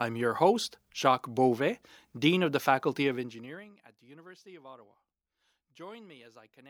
I'm your host, Jacques Beauvais, Dean of the Faculty of Engineering at the University of Ottawa. Join me as I connect